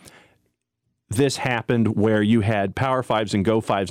this happened where you had Power Fives and Go Fives,